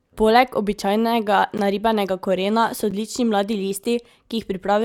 Poleg običajnega naribanega korena so odlični mladi listi, ki jih pripravimo